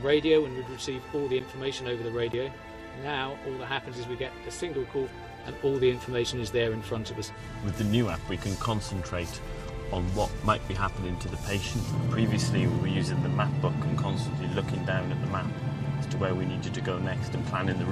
radio and we'd receive all the information over the radio. Now all that happens is we get a single call and all the information is there in front of us. With the new app we can concentrate on what might be happening to the patient. Previously we were using the map book and constantly looking down at the map as to where we needed to go next and planning the